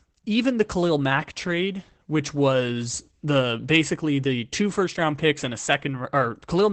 even the Khalil Mack trade, which was the basically the two first round picks and a second or Khalil